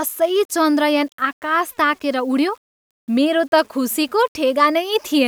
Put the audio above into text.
जसै चन्द्रयान आकास ताकेर उड्यो, मेरो त खुसीको ठेगानै थिएन।